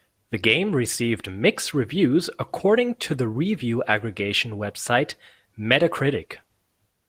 The game received "mixed" reviews according to the review aggregation website Metacritic.